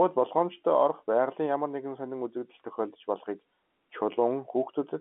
болгоомжтой орох, байгалийн ямар нэгэн сонин үзэгдэл тохиолдож болохыг Чулуун хүүхдүүдэд